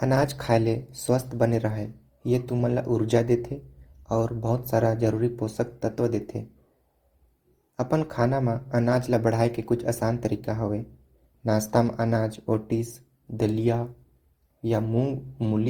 अनाज खाए ले स्वस्थ बने रहे ए तुमान ल ऊर्जा देते आऊ। बहुत सारा जरूरी पोषक तत्व देते। अपन खाना म अनाज ल बढ़ाई के कुछ आसान तरीका हैवे। नाश्ता में अनाज ओट्स दरिया या मूंग मिली